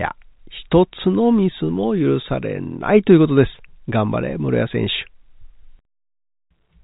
や一つのミスも許されないということです。頑張れ、室屋選手。